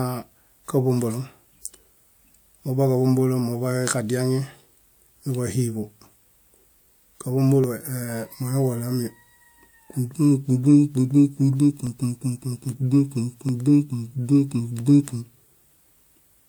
káḃombolõ. Múḃaġaḃombolõ, muḃaġadiaŋe, múḃahiḃo. Káḃombolõ ẽẽ monuġuɭomi kúngũ, kúngũ, kúngũ, kúngũ, kũkũkũkũ, kúngũkũ, kúngũkũ, kúngũkũ.